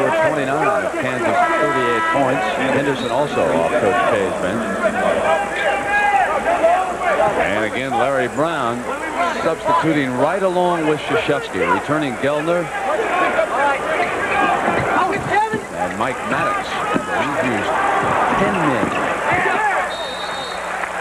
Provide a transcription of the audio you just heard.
scored 29 of Kansas 38 points. Henderson also off Coach K's bench. And again, Larry Brown substituting right along with Krzyzewski, returning Gueldner and Mike Maddox. He's used 10 men.